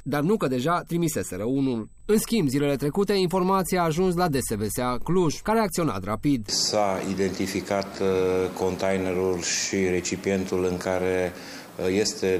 dar nu că deja trimiseseră unul. În schimb, zilele trecute, informația a ajuns la DSVSA Cluj, care a acționat rapid. S-a identificat uh, containerul și recipientul în care uh, este